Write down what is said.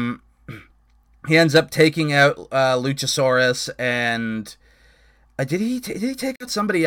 he ends up taking out uh, Luchasaurus and uh, did he t- did he take out somebody